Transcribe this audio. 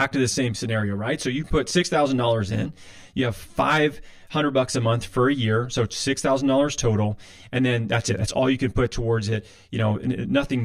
to the same scenario, right? So you put $6,000 in, you have 500 bucks a month for a year, so $6,000 total, and then that's it. That's all you can put towards it, you know, nothing